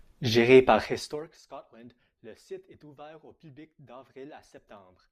Géré par Historic Scotland, le site est ouvert au public d'avril à septembre.